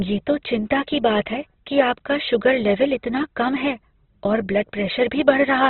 ये तो चिंता की बात है कि आपका शुगर लेवल इतना कम है, और ब्लड प्रेशर भी बढ़ रहा